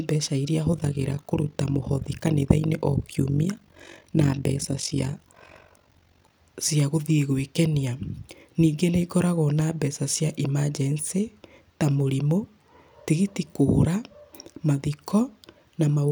mbeca iria hũthagĩra kũruta mũhothi kanitha-inĩ oro kiumia na mbeca cia, cia gũthiĩ gwĩkenia. Ningĩ nĩ ngoragwo na mbeca cia emergency ta mũrimũ, tigiti kũra, mathiko, na maũndũ